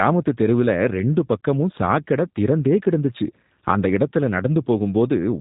கிராமத்து தெருவுல ரெண்டு பக்கமும் சாக்கடை திறந்தே கிடந்துச்சு, அந்த இடத்துல நடக்கும் போது